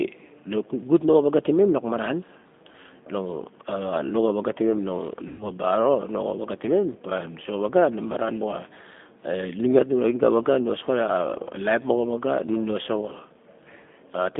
iat noxavaga timem lok mamaran. Long a long noxawaga timem, long barok noxawaga timem so xawaga lok maran moxa e nung iat nu raxin ka waga nu o so xo laip moxa waga nung nuosoxo. A tet